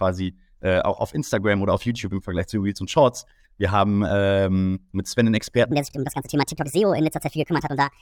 quasi äh, auch auf Instagram oder auf YouTube im Vergleich zu Reels und Shorts. Wir haben ähm, mit Sven einen Experten, der sich um das ganze Thema TikTok SEO in letzter Zeit viel gekümmert hat und da